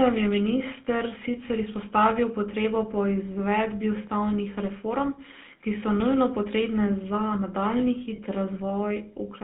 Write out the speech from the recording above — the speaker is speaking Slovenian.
je minister sicer izpostavil potrebo po izvedbi ustavnih reform, ki so nujno potrebne za nadaljnji hiter razvoj